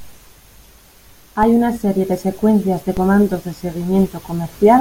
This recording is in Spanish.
Hay una serie de secuencias de comandos de seguimiento comercial